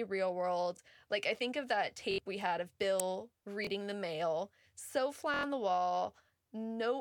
real world. Like I think of that tape we had of Bill reading the mail, so fly on the wall, no